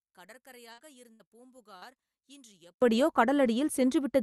கடற்கரையாக இருந்த பூம்புகார் இன்று எப்படியோ கடல் அடியில் சென்று விட்டது,